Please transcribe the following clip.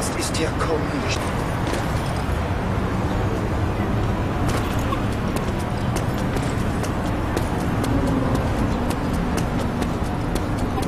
ja komisch.